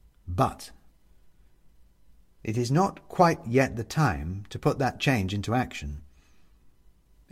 But it is not quite yet the time to put that change into action.